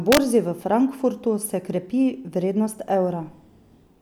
borzi v Frankfurtu se krepi vrednost evra.